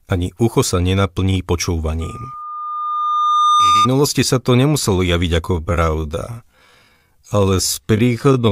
ani ucho sa nenaplní počúvaním. V minulosti sa to nemuselo javiť ako pravda, ale s príchodom